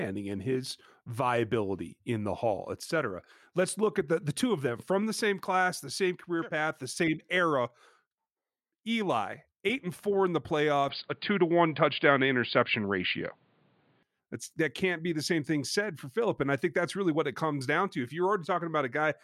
Manning and his viability in the Hall, etc. Let's look at the the two of them from the same class, the same career path, the same era. Eli eight and four in the playoffs, a two to one touchdown to interception ratio. That's that can't be the same thing said for Philip. And I think that's really what it comes down to. If you're already talking about a guy